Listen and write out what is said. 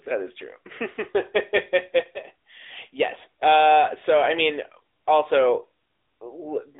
That is true. yes. Uh, so I mean, also,